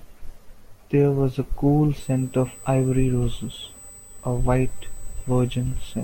There was a cool scent of ivory roses — a white, virgin scent.